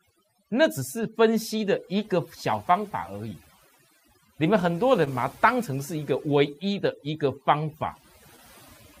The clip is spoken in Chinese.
那只是分析的一个小方法而已，你们很多人把它当成是一个唯一的一个方法，